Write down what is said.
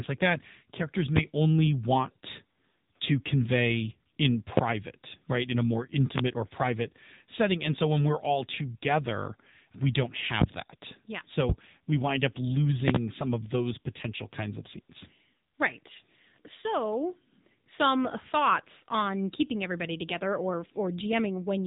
like that, characters may only want to convey in private, right? In a more intimate or private setting. And so when we're all together, we don't have that. Yeah. So we wind up losing some of those potential kinds of scenes. Right. So some thoughts on keeping everybody together or or GMing when